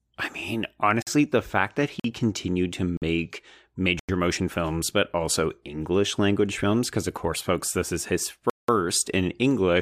I mean, honestly, the fact that he continued to make major motion films, but also English language films. Because, of course, folks, this is his first in English.